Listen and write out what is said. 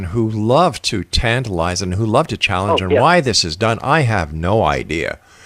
who love to tantalize and who love to challenge oh, and yeah. why this is done, I have no idea,